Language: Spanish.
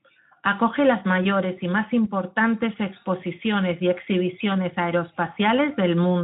Acoge las mayores y más importantes exposiciones y exhibiciones aeroespaciales del mundo.